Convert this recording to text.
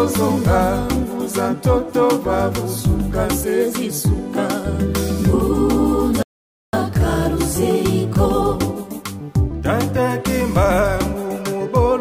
bozonga buza ntoto babusuka sezisuka mbunakaruseiko tata kimba ngumu